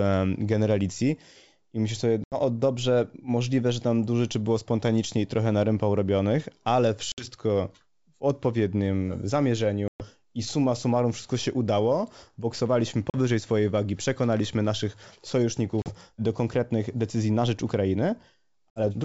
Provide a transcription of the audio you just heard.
e, generalicji. I myślisz sobie, no dobrze, możliwe, że tam dużo czy było spontanicznie i trochę na rępa urobionych, ale wszystko w odpowiednim zamierzeniu i suma summarum wszystko się udało. Boksowaliśmy powyżej swojej wagi, przekonaliśmy naszych sojuszników do konkretnych decyzji na rzecz Ukrainy, ale